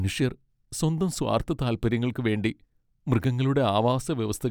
മനുഷ്യർ സ്വന്തം സ്വാർത്ഥ താല്പര്യങ്ങൾക്ക് വേണ്ടി മൃഗങ്ങളുടെ ആവാസവ്യവസ്ഥകൾ